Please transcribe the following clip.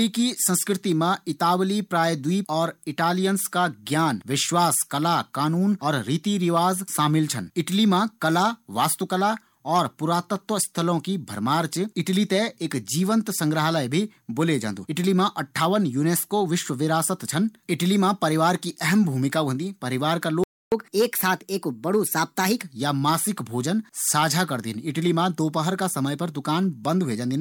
की संस्कृति मा इतावली प्रायःद्वीप और इटालियन्स का ज्ञान, विश्वास, कला, कानून और रीतिरिवाज शामिल छन। इटली मा कला, वस्तुकला और पुरातत्व स्थलों की भरमार च। इटली थें एक जीवन्त संग्रहालय भी बोले जांदू। इटली मा अट्ठावन युनेस्को विश्व विरासत छन। इटली मा परिवार की अहम भूमिका होंदी। परिवार का लोग एक साथ एक बड़ू साप्ताहिक या मासिक भोजन साझा करदिन। इटली मा दोपहर का समय दुकान बंद ह्वे जांदिन।